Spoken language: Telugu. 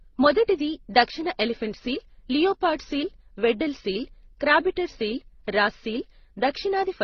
మొదటిది దక్షిణ elephant seal, leopard seal, Weddell seal, crabeater seal, Ross seal, దక్షిణాది